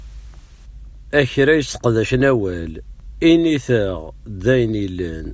A kra yesseqdacen awal, init-aɣ-d ayen yellan!